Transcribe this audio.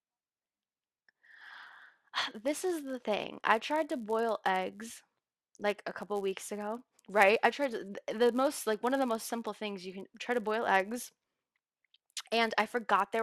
this is the thing. I tried to boil eggs like a couple weeks ago, right? I tried to, th- the most like one of the most simple things you can try to boil eggs, and I forgot they